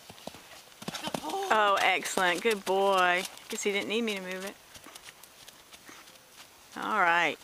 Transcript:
Oh, excellent. Good boy. Guess he didn't need me to move it. All right,